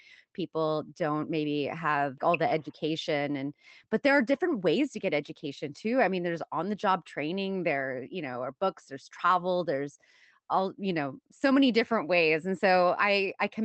people don't maybe have all the education and but there are different ways to get education too i mean there's on the job training there you know are books there's travel there's all you know so many different ways and so i i